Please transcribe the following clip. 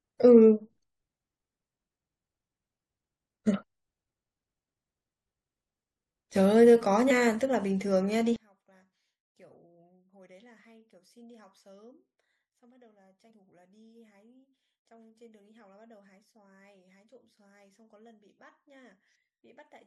Ừ. Trời ơi tôi có nha, tức là bình thường nha đi học là kiểu hồi đấy là hay kiểu xin đi học sớm xong bắt đầu là tranh thủ là đi hái trong trên đường đi học là bắt đầu hái xoài, hái trộm xoài xong có lần bị bắt nha. Bị bắt tại